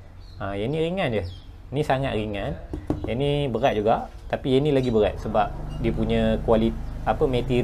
ha, yang ni ringan je ni sangat ringan yang ni berat juga tapi yang ni lagi berat sebab dia punya kualiti apa material